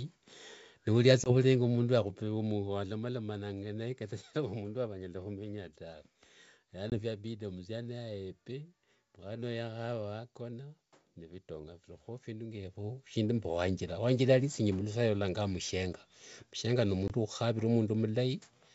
nuria athia khurenga mundu walomalomanga naye kata shava mundu wavanyala khumenya naye tawe lano phiabida musiani uno ayepe mukhana oyo yakhava wakona niphitonga phirio kho vindu ngepho shindu mbu wanjira, wanjira yarithingi muluswakhiri valanga mbu mushenga, mushenga ni mundu ukhukhavira mundu mulai